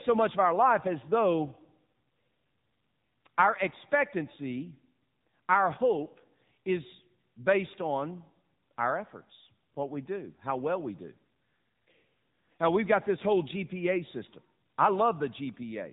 so much of our life as though our expectancy, our hope is based on our efforts, what we do, how well we do. Now, we've got this whole GPA system. I love the GPA.